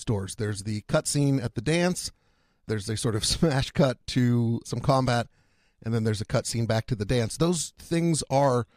doors. There's the cutscene at the dance, there's a sort of smash cut to some combat, and then there's a cutscene back to the dance. Those things are